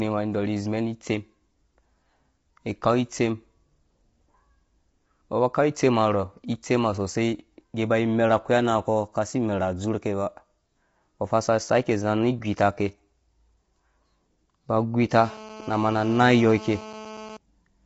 nu mani dɔrhi zi mɛn ni itsem ikau itsem mbɔ kau itsem har itsen sosei nggeɔ ba imer akwai arg anangakɔ ka si mɛr a dzurke ba mbo buui sake zi ani gwiitake ba gwiita na mana naa iyɔ kɛi